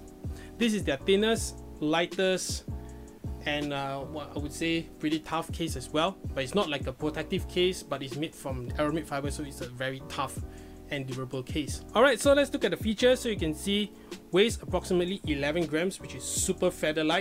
This is their thinnest, lightest, and uh, I would say pretty tough case as well. But it's not like a protective case, but it's made from aramid fiber, so it's a very tough and durable case. Alright, so let's look at the features. So you can see weighs approximately 11 grams, which is super feather-light.